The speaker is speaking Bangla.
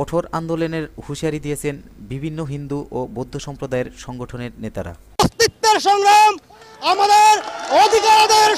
কঠোর আন্দোলনের হুঁশিয়ারি দিয়েছেন বিভিন্ন হিন্দু ও বৌদ্ধ সম্প্রদায়ের সংগঠনের নেতারা সংগ্রাম আমাদের অধিকারের